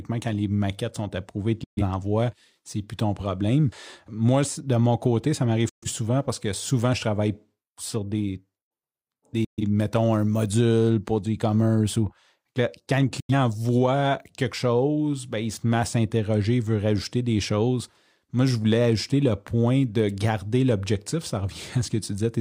quand les maquettes sont approuvées, tu envoies, c'est plus ton problème. Moi, de mon côté, ça m'arrive souvent parce que souvent, je travaille sur des, des, mettons, un module pour du e-commerce ou. Quand le client voit quelque chose, ben, il se met à s'interroger, veut rajouter des choses. Moi, je voulais ajouter le point de garder l'objectif, ça revient à ce que tu disais, tes